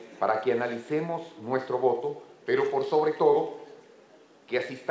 para que analicemos nuestro voto, pero por sobre todo que asistamos